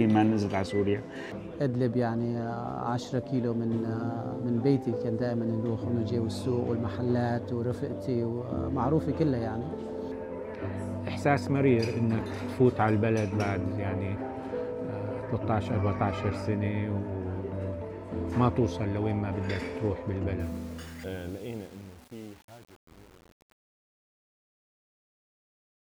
ما نزلت على سوريا ادلب يعني 10 آه، كيلو من آه، من بيتي كان دائما نروح ونجي والسوق والمحلات ورفقتي ومعروفه كلها يعني احساس مرير انك تفوت على البلد بعد يعني 13 آه، 14 سنه و ما توصل لوين ما بدك تروح بالبلد آه، لقينا انه في حاجه كبيره لجراحه القلب والصدر آه،